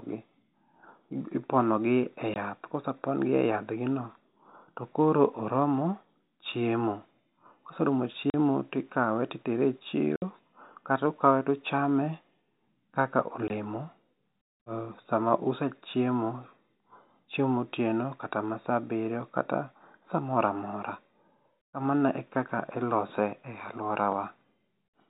gi. Ipono gi e yath. Kosepon gi e yathgi gi no to koro oromo chiemo. Koseromo chiemo tikawe titere e chiro. Kata ukawe tuchame kaka olemo sama use chiemo chiemo motieno kata ma sa abiryo kata samoro amora. Kamano e kaka ilose e aluora wa.